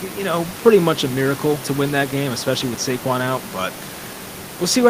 you know, pretty much a miracle to win that game, especially with Saquon out. But we'll see what